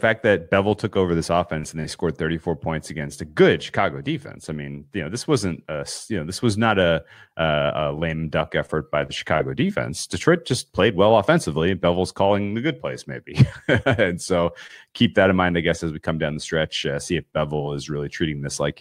fact that Bevell took over this offense and they scored 34 points against a good Chicago defense. I mean, you know, this wasn't a you know this was not a, a, uh, a lame duck effort by the Chicago defense. Detroit just played well offensively. and Bevell's calling the good plays maybe, and so keep that in mind. I guess as we come down the stretch, uh, see if Bevell is really treating this like